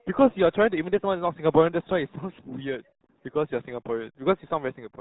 because you're trying to imitate someone who is not Singaporean that's why it sounds weird because you're Singaporean because you sound very Singaporean